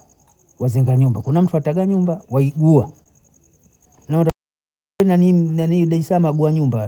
wazenga nyumba, kuna mtu ataga nyumba waigua, neta mimi daesaama bwa nyumba